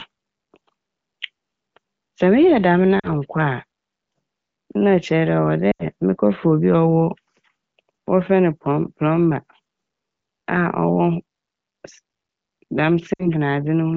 Sɛ meyɛ dɛm na annkɔ a na kyerɛ dɛ ɔwɔ dɛ mekɔ fa obi a ɔwɔ- wɔfrɛ no "plum" - "plumber" a ɔwɔ s- dɛm "sink" nadze no ho